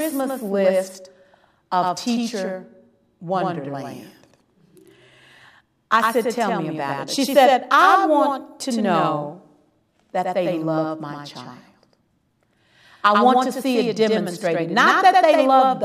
Christmas list of Teacher Wonderland. I said, Tell me about it. She said, I want to know that they love my child. I want to see it demonstrated. Not that they love